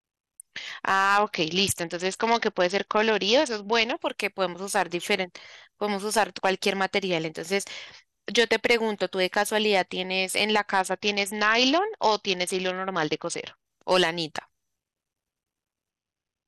Ah, ok, listo. Entonces, como que puede ser colorido, eso es bueno porque podemos usar diferente, podemos usar cualquier material. Entonces, yo te pregunto, ¿tú de casualidad tienes en la casa tienes nylon o tienes hilo normal de coser o lanita?